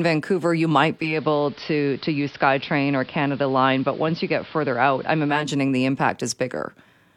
Vancouver, you might be able to to use SkyTrain or Canada Line, but once you get further out, I'm imagining the impact is bigger.